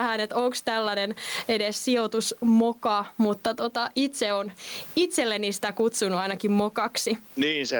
tähän, että onko tällainen edes sijoitusmoka, mutta tota, itse on itselleni sitä kutsunut ainakin mokaksi. Niin, sehän